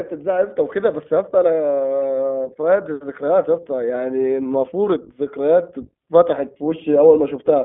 بتتذاع امتى وكده بس يا اسطى انا فاقد الذكريات يا اسطى يعني المفروض ذكريات اتفتحت في وشي اول ما شفتها